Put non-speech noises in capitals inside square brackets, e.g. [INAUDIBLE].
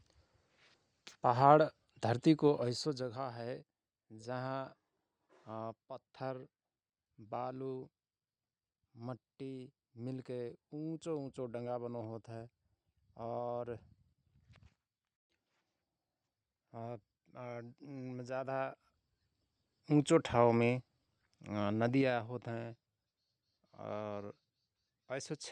पहाण धर्तीको ऐसो जगहा हयं जहाँ [HESITATION] पत्थर वालु मट्टि मिलके उँचो उँचो डंगा बनो होत हय । और [HESITATION] जाधा उँचो ठाउँमे [HESITATION] नदिया होत हयँ और ऐसो